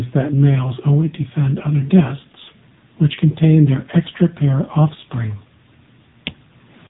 that males only defend other nests which contain their extra-pair offspring.